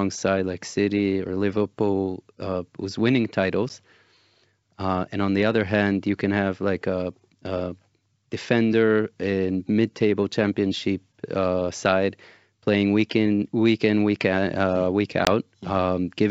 side like City or Liverpool uh, who's winning titles. Uh, and on the other hand, you can have like a, a defender in mid-table championship uh, side playing week in, week in, week out, uh, week out um, giving